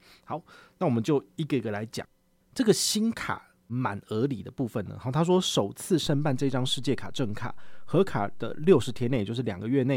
好，那我们就一个一个来讲这个新卡满额礼的部分呢。好，他说首次申办这张世界卡正卡合卡的六十天内，也就是两个月内